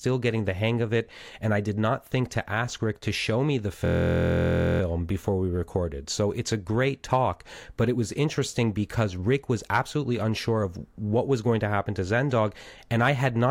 still getting the hang of it, and I did not think to ask Rick to show me the film before we recorded. So it's a great talk, but it was interesting because Rick was absolutely unsure of what was going to happen to Zendog, and I had not